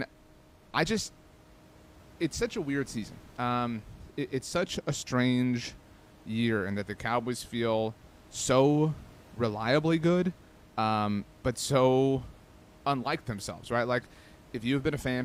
I just, it's such a weird season. Um, it, it's such a strange year and that the Cowboys feel so reliably good, um, but so unlike themselves, right? Like if you've been a fan